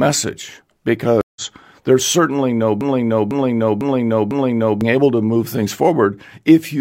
message because there's certainly no able to move things forward if you